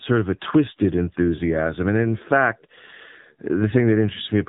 sort of a twisted enthusiasm and in fact the thing that interests me